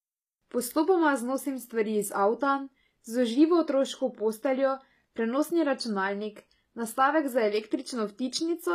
Postopoma znosim stvari iz avta, zložljivo otroško posteljo, prenosni računalnik, nastavek za električno vtičnico